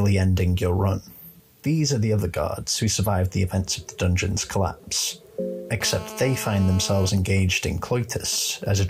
ending your run. These are the other guards who survived the events of the dungeon's collapse, except they find themselves engaged in Cloitus as a